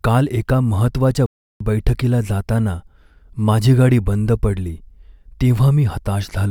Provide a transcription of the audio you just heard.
काल एका महत्त्वाच्या बैठकीला जाताना माझी गाडी बंड पडली तेव्हा मी हताश झालो.